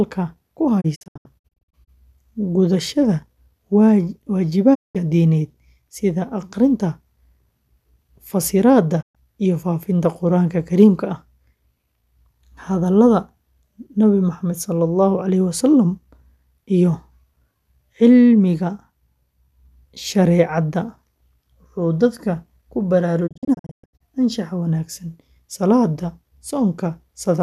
salka ku haysaa gudashada waajibaadka diineed sida akhrinta, fasiraadda iyo faafinta Qur’aanka Kariimka ah, hadallada Nabi Maxamed, iyo cilmiga shareecada. Wuxuu dadka ku baraarujinayaa anshaxa wanaagsan, salaadda, soonka,